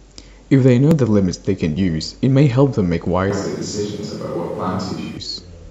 if they know the limits they can use IT may help them make wiser decisions about what plan to choose